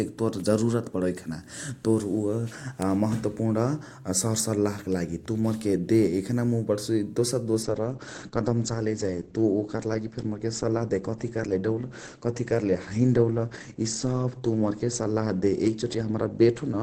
तोर जरुरत बणौ एखना । तोर उअ मह्त्वपुर्ण सरा सलाह क लागी तुइ मोरके दे एखना मुइ बणसु दोसर दोसर कदम चाले जाइ । उ ओकरा लागी फेरी सलाह दे कथी कर्ले डौल कथी कर्ले हैन डौल इ सब तुइ मोरके सलाह दे । एकचोटी हमरा बेठो